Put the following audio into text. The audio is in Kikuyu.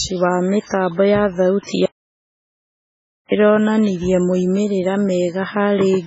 wa mĩtambo ya thauti ĩronanirie moimĩrĩra mega harĩ